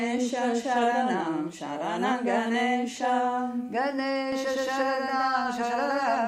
शरणं शरणं गणेश गणेश शरणं शरणं